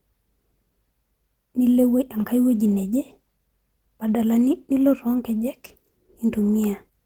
tene badala nilo toonkejek nintumia